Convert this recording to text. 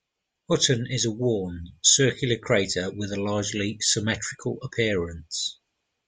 Hutton is a worn, circular crater with a largely symmetrical appearance.